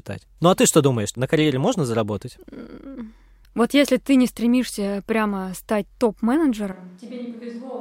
Ну, а ты что думаешь, на карьере можно заработать? Вот если ты не стремишься прямо стать топ-менеджером, тебе не повезло